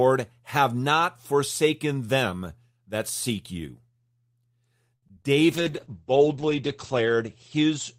have not forsaken them that seek you. David boldly declared his